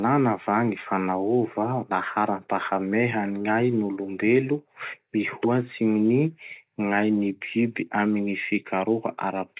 va gny fanaova laharam-pahameha gn'ain'olombelo mihoatsy ny gn'ain'ny biby amy fikaroha